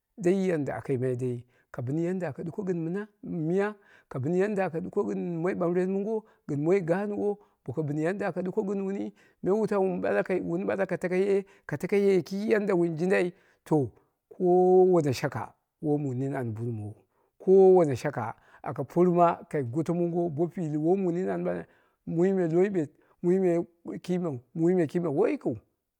Dai yanda ka yimai dai ka bɨni ɗuko gɨn mina miya ka ban yadda aka ɗuko gɨn moi ɓambɨren mongo gɨn moi gaanwo boko bɨni yadda aka ɗuko gɨn wuni me wutau miɓala wun ɓalaka takoye, ka tako ye ki yanda wun jindai, to kowane shaka woi mu nini an bun mowou, kowane shaka woi mu nim an bun mowou kowane shaka woi mu nim an bunmo wou, kowane shaka a porma kai goto mongo bo pili woi mu nini an ɓalmai lowoi me lo yiwet, mui meme kimeu woi yikiu,